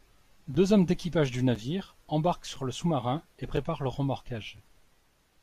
Deux hommes d'équipage du navire embarquent sur le sous-marin et préparent le remorquage.